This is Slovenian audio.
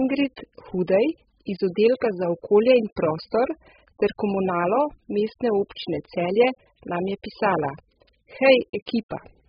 Ingrid Hudej iz Oddelka za okolje in prostor ter komunalo Mestne občine Celje nam je pisala: 'Hej ekipa!